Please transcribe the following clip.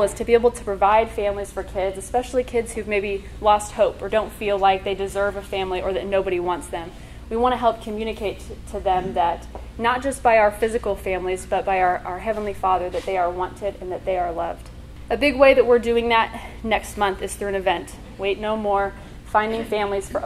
is to be able to provide families for kids, especially kids who've maybe lost hope or don't feel like they deserve a family or that nobody wants them. We want to help communicate to them that not just by our physical families, but by our, our Heavenly Father that they are wanted and that they are loved. A big way that we're doing that next month is through an event, Wait No More, Finding Families for